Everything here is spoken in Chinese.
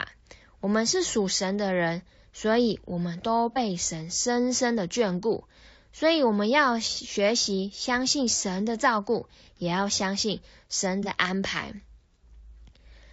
我们是属神的人，所以我们都被神深深的眷顾。所以我们要学习相信神的照顾，也要相信神的安排。